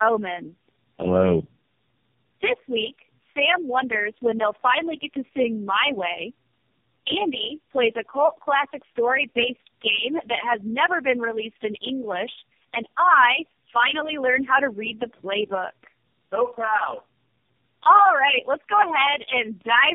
Bowman. Hello. This week, Sam wonders when they'll finally get to sing My Way, Andy plays a cult classic story based game that has never been released in English, and I finally learn how to read the playbook. So proud. All right, let's go ahead and dive